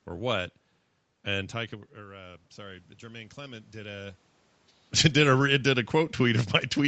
or what? And Taika or uh, sorry, Jermaine Clement did a did a did a quote tweet of my tweet